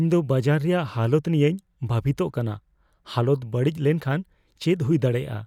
ᱤᱧ ᱫᱚ ᱵᱟᱡᱟᱨ ᱨᱮᱭᱟᱜ ᱦᱟᱞᱚᱛ ᱱᱤᱭᱟᱹᱧ ᱵᱷᱟᱹᱵᱤᱛᱚᱜ ᱠᱟᱱᱟ ᱾ ᱦᱟᱞᱚᱛ ᱵᱟᱹᱲᱤᱡ ᱞᱮᱱᱠᱷᱟᱱ ᱪᱮᱫ ᱦᱩᱭ ᱫᱟᱲᱮᱭᱟᱜᱼᱟ